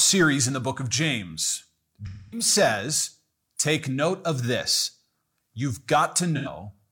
series in the book of James. says, Take note of this. You've got to know